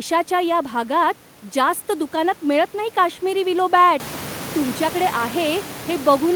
देशाच्या या भागात जास्त दुकानात मिळत नाही काश्मिरी विलो बॅट. तुमच्याकडे आहे हे बघूनच